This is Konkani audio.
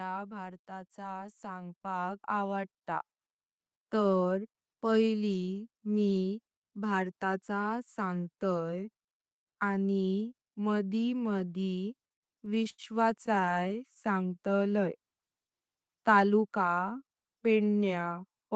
भारताची सांगपाक आवड्तात तर पैली मी भारताचे सांग्तै आनी मदी मदी विश्वाचे सांग्तै तालुका। पेद्य,